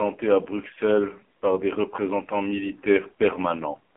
à Bruxelles par des représentants militaires permanents.